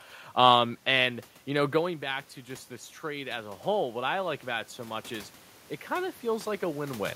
Um, and, you know, going back to just this trade as a whole, what I like about it so much is it kind of feels like a win-win.